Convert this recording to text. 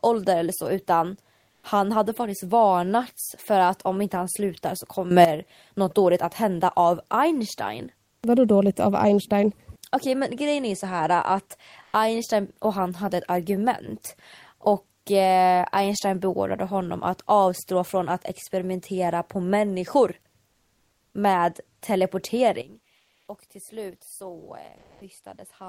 ålder eller så utan han hade faktiskt varnats för att om inte han slutar så kommer något dåligt att hända av Einstein. Vadå dåligt av Einstein? Okej, okay, men grejen är så här äh, att Einstein och han hade ett argument och eh, Einstein beordrade honom att avstå från att experimentera på människor med teleportering och till slut så eh, tystades han